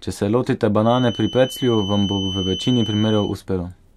Če se lotite banane pri peclju, vam bo v večini primerov uspelo.